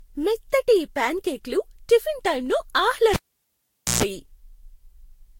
మెత్తటి ఈ ప్యాన్కేక్లు టిఫిన్ టైంను ఆహ్లాదకరంగా చేస్తాయి.